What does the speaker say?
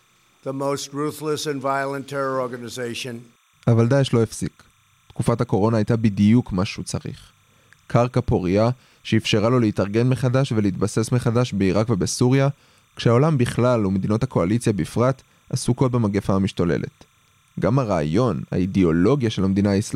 the most ruthless and violent terror organization. אבל דאעש לא הפסיק. תקופת הקורונה הייתה בדיוק מה שהוא צריך. קרקע פוריה שאפשרה לו להתארגן מחדש ולהתבסס מחדש בעיראק ובסוריה, כשהעולם בכלל ומדינות הקואליציה בפרט עסוקות במגפה המשתוללת. גם הרעיון, האידיאולוגיה של המדינה